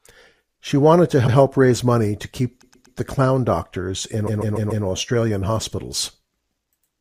She wanted to help raise money to keep The Clown Doctors in Australian hospitals.